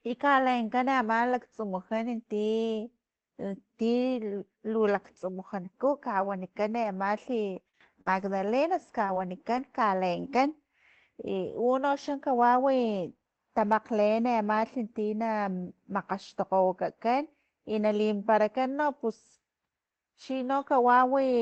i kalenkan ama laktsumujan ti- ti lu laktsumujanku kawanikan emalhi magdalenas wanikan kalenkan iunoxa kawawi tamakgleen amalhi ti na makgaxtokgowakakan i na limimparakan no pus, chi no kawau wi